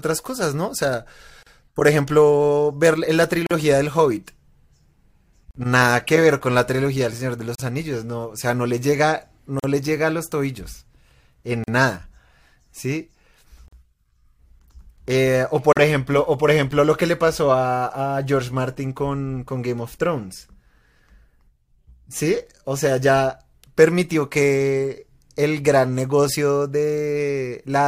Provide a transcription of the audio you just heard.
otras cosas, ¿no? O sea, por ejemplo, ver la trilogía del Hobbit. nada que ver con la trilogía del Señor de los Anillos, no, o sea, no le llega, no le llega a los tobillos en nada, ¿sí? Eh, o por ejemplo, o por ejemplo lo que le pasó a, a George Martin con, con Game of Thrones, ¿sí? O sea, ya permitió que el gran negocio de la